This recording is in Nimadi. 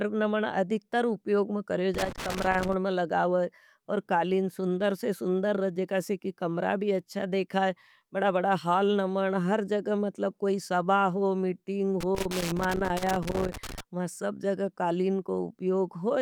नमण अधिकतर उप्योग में करेज। कम्रा होन में लगावेज और कालिन सुन्दर से सुन्दर रजेगासे कि कम्रा भी अच्छा देखाए। बड़ा-बड़ा हाल नमण हर जग मतलब कोई सभा हो, मीटिंग हो। मेहमान आया होई मह सब जग कालिन को उप्योग होज।